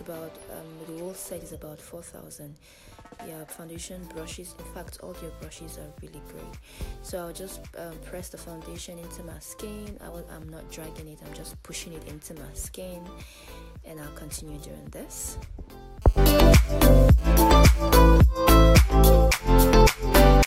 about um, the whole set is about four thousand. Yeah, foundation brushes. In fact, all your brushes are really great. So I'll just um, press the foundation into my skin. I will, I'm not dragging it. I'm just pushing it into my skin, and I'll continue doing this.